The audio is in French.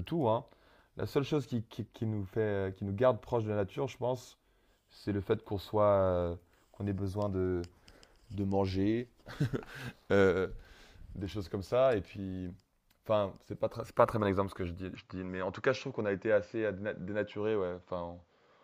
tout, hein. La seule chose qui, qui, qui nous fait, qui nous garde proche de la nature, je pense, C'est le fait qu'on soit, euh, qu'on ait besoin de, de manger, euh, des choses comme ça. Et puis, enfin, c'est pas, très- c'est pas un très bon exemple ce que je dis, je dis, mais en tout cas, je trouve qu'on a été assez à déna- dénaturé, ouais. Enfin,